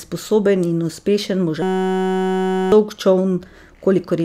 sposoben in uspešen možak dolg čoln, kolikor